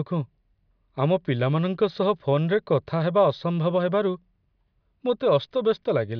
ଯୋଗୁଁ ଆମ ପିଲାମାନଙ୍କ ସହ ଫୋନରେ କଥା ହେବା ଅସମ୍ଭବ ହେବାରୁ, ମୋତେ ଅସ୍ତବ୍ୟସ୍ତ ଲାଗିଲା।